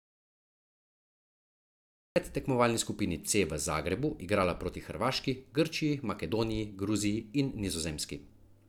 predtekmovalni skupini C v Zagrebu igrala proti Hrvaški, Grčiji, Makedoniji, Gruziji in Nizozemski.